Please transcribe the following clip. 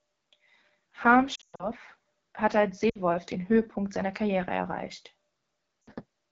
Harmstorf hatte als Seewolf den Höhepunkt seiner Karriere erreicht.